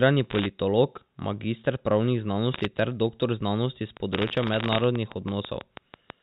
politolog, magister pravnih znanosti ter doktor znanosti s področja mednarodnih odnosov.